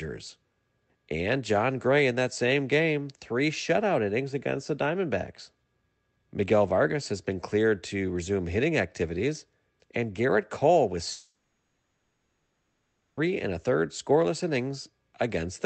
Rangers. And Jon Gray in that same game, three shutout innings against the Diamondbacks. Miguel Vargas has been cleared to resume hitting activities, and Gerrit Cole with three and a third scoreless innings against